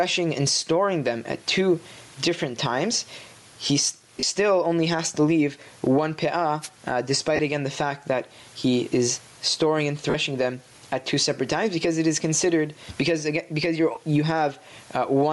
threshing and storing them at two different times, he st- still only has to leave one pe'ah, uh, despite again the fact that he is storing and threshing them at two separate times because it is considered because again because you you have uh, one